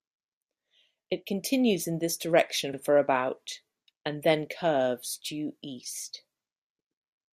It continues in this direction for about and then curves due east.